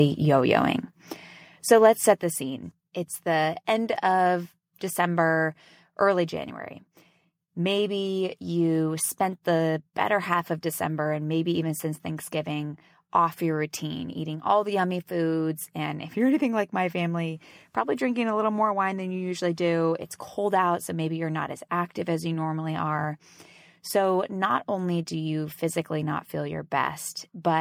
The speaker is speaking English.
yo yoing. So, let's set the scene. It's the end of December, early January. Maybe you spent the better half of December and maybe even since Thanksgiving off your routine, eating all the yummy foods. And if you're anything like my family, probably drinking a little more wine than you usually do. It's cold out, so maybe you're not as active as you normally are. So not only do you physically not feel your best, but